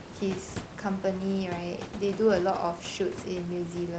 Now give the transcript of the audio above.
his company right they do a lot of shoots in New Zealand